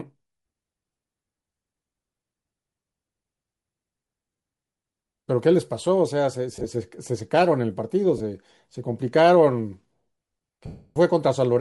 ¿Pero qué les pasó? O sea, se, se, se, se secaron el partido, se, se complicaron. ¿Qué Fue contra San